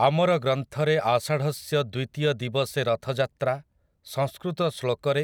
ଆମର ଗ୍ରନ୍ଥରେ ଆଷାଢ଼ସ୍ୟ ଦ୍ୱିତୀୟ ଦିବସେ ରଥଯାତ୍ରା, ସଂସ୍କୃତ ଶ୍ଳୋକରେ